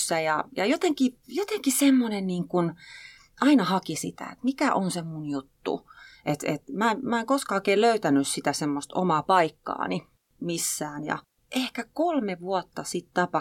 ja, ja jotenkin, jotenkin semmoinen niin kuin, aina haki sitä, että mikä on se mun juttu. Et, et, mä, en, mä en koskaan oikein löytänyt sitä semmoista omaa paikkaani missään ja ehkä kolme vuotta sitten tapahtui